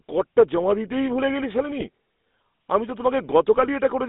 করটা জমা দিতে ভুলেই গেলে, শালিনী? আমি তো তোমাকে গতকালই এটা করে